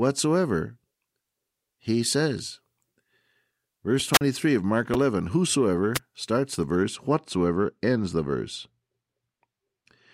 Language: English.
whatsoever he says. Verse 23 of Mark 11 Whosoever starts the verse, whatsoever ends the verse.